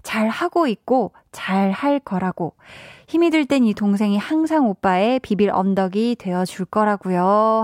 잘 하고 있고, 잘 할 거라고. 힘이 들 땐 이 동생이 항상 오빠의 비빌 언덕이 되어 줄 거라고요.